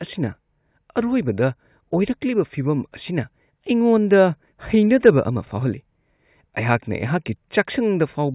ꯑꯁꯤꯅ ꯑꯔꯣꯏꯕꯗ ꯑꯣꯏꯔꯛꯂꯤꯕ ꯐꯤꯕꯝ ꯑꯁꯤꯅ ꯑꯩꯉꯣꯟꯗ ꯍꯩꯅꯗꯕ ꯑꯃ ꯐꯥꯎꯍꯜꯂꯤ꯫ ꯑꯩꯍꯥꯛꯅ ꯑꯩꯍꯥꯛꯀꯤ ꯆꯥꯛꯁꯪꯗ ꯐꯥꯎꯕ